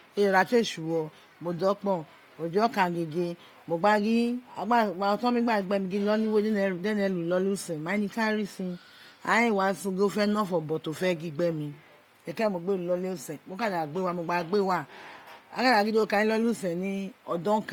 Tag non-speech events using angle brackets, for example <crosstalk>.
<unintelligible> ira tee tsu wo modoko ojo okan gege mo gba gin <hesitation> oton mi gba gin iloli we dene re iloli usen ain ee wa sun ain o ne odi bibi ti o fe gin gbe mi kekeke mo gbe re iloli usen mo ka da agbey wa aka da gin do kaui iloli usen ni odon